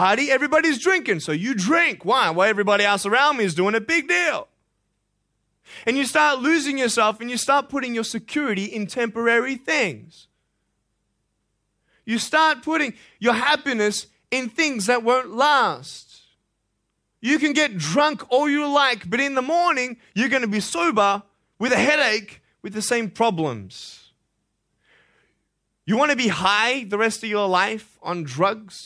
party, everybody's drinking, so you drink. Why? Well, everybody else around me is doing a big deal. And you start losing yourself and you start putting your security in temporary things. You start putting your happiness in things that won't last. You can get drunk all you like, but in the morning, you're going to be sober with a headache with the same problems. You want to be high the rest of your life on drugs?